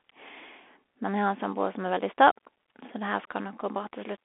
Men jeg har en samboer som er veldig sta, så det her skal nok gå bra til slutt.